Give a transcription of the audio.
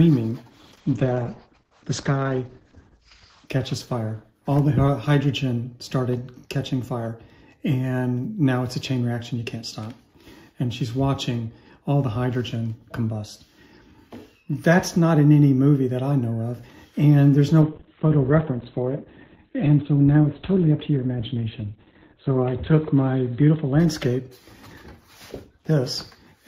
dreaming that the sky catches fire. All the hydrogen started catching fire and now it's a chain reaction you can't stop. And she's watching all the hydrogen combust. That's not in any movie that I know of and there's no photo reference for it. And so now it's totally up to your imagination. So I took my beautiful landscape, this,